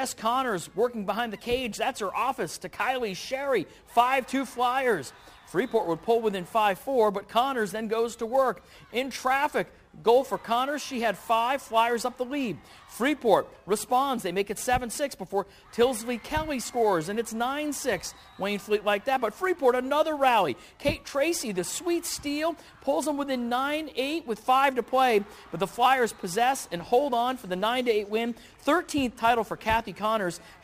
Connors working behind the cage. That's her office to Kylie Sherry. 5 2 Flyers. Freeport would pull within 5-4, but Connors then goes to work in traffic. Goal for Connors. She had five flyers up the lead. Freeport responds. They make it 7-6 before Tilsley Kelly scores, and it's 9-6. Waynflete like that, but Freeport another rally. Kate Tracy, the sweet steal, pulls them within 9-8 with five to play, but the Flyers possess and hold on for the 9-8 win. 13th title for Cathie Connors.